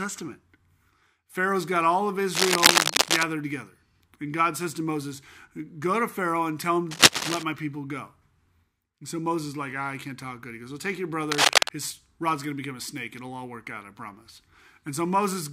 Testament. Pharaoh's got all of Israel gathered together. And God says to Moses, Go to Pharaoh and tell him, let my people go. And so Moses is like, ah, I can't talk good. He goes, Well, take your brother. His rod's going to become a snake. It'll all work out, I promise. And so Moses